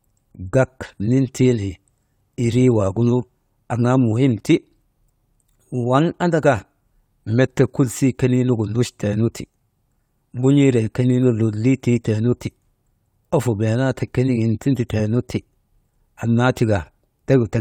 gak nintii nii irii waagunu, aŋaa muhim ti, waŋ andaka met kusii konii nugu nuchtee nu ti, ŋun̰iiree konii nu lolii tiitee nu ti, ofu beenaatak konigin tinditeenu ti, annaa tika tegu